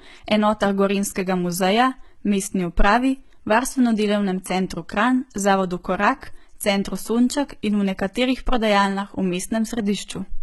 enotah Gorenjskega muzeja, mestni upravi, Varstveno delovnemu centru Kranj, Zavodu Korak, Centru Sonček in v nekaterih prodajalnah v mestnem središču.